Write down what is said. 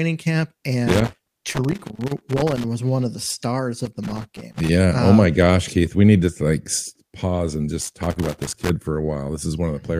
training camp, and yeah. Tariq Woolen was one of the stars of the mock game. Yeah. Oh um, oh my gosh, Keith, we need to like pause and just talk about this kid for a while. This is one of the